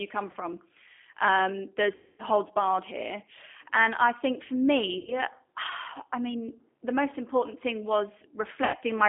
come from. Um, there's holds barred here, and I think for me, I mean, the most important thing was reflecting my